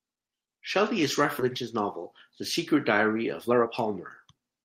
Shelly is referenced Lynch's novel "The Secret Diary of Laura Palmer".